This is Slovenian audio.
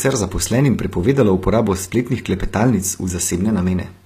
sicer zaposlenim prepovedalo uporabo spletnih klepetalnic v zasebne namene.